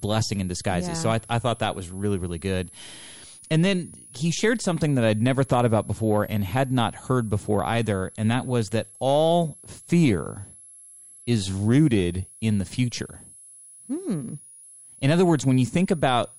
blessing in disguises. Yeah. So I, I thought that was really, really good. And then he shared something that I'd never thought about before and had not heard before either. And that was that all fear is rooted in the future. Hmm. In other words, when you think about